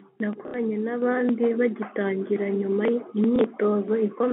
nakoranye n’abandi bagitangira nyuma imyitozo ikomeye